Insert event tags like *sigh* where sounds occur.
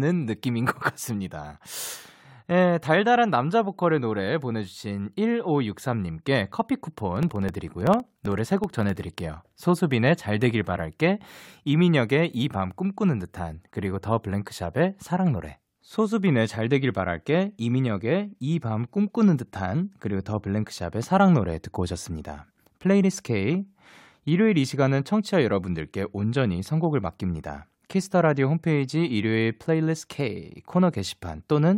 느낌인 *laughs* 것 같습니다. 예, 달달한 남자 보컬의 노래 보내주신 1563님께 커피 쿠폰 보내드리고요. 노래 세 곡 전해드릴게요. 소수빈의 잘 되길 바랄게, 이민혁의 이 밤 꿈꾸는 듯한, 그리고 더 블랭크샵의 사랑 노래. 소수빈의 잘 되길 바랄게, 이민혁의 이 밤 꿈꾸는 듯한, 그리고 더 블랭크샵의 사랑 노래 듣고 오셨습니다. 플레이리스 K. 일요일 이 시간은 청취자 여러분들께 온전히 선곡을 맡깁니다. 키스터 라디오 홈페이지 일요일 플레이리스트 K 코너 게시판 또는